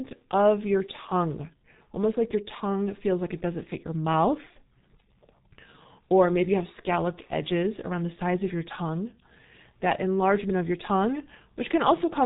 of your tongue, almost like your tongue feels like it doesn't fit your mouth. Or maybe you have scalloped edges around the sides of your tongue. That enlargement of your tongue, which can also come